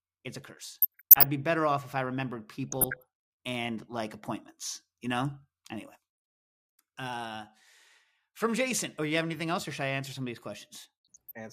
It's a curse. I'd be better off if I remembered people and like appointments, you know? Anyway. Uh, from Jason, oh, you have anything else, or should I answer some of these questions? Answer